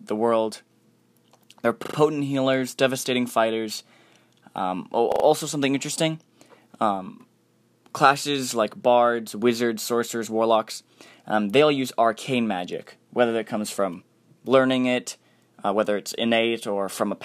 the world. They're potent healers, devastating fighters. Um, oh, also, something interesting um, classes like bards, wizards, sorcerers, warlocks, um, they all use arcane magic, whether that comes from learning it, uh, whether it's innate or from a